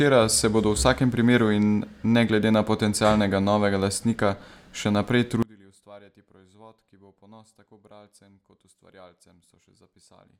Večera se bodo v vsakem primeru in ne glede na potencialnega novega lastnika še naprej trudili ustvarjati proizvod, ki bo v ponos tako bralcem kot ustvarjalcem, so še zapisali.